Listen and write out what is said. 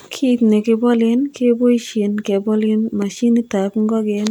Kit nekibolen keboishen kebolen mashinitab ingokenik.